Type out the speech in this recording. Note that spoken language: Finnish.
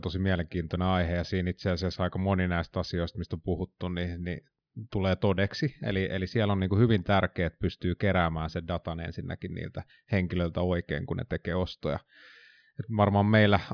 tosi mielenkiintoinen aihe ja siinä itse asiassa aika moni näistä asioista, mistä on puhuttu, niin, niin tulee todeksi. Eli, eli siellä on niin hyvin tärkeää, että pystyy keräämään sen datan ensinnäkin niiltä henkilöiltä oikein, kun ne tekee ostoja. Et varmaan meillä